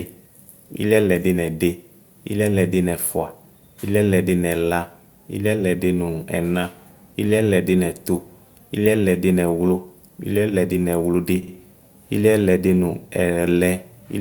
iliɛlɛdi nɛdi iliɛlɛdi nɛfʋa iliɛlɛdi nɛla iliɛlɛdi nʋ ɛna iliɛlɛdi nɛtʋ iliɛlɛdi nɛwlʋ iliɛlɛdi nɛwlʋdi iliɛlɛdi nʋ ɛlɛ